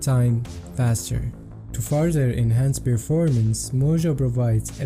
times faster. To further enhance performance, Mojo provides a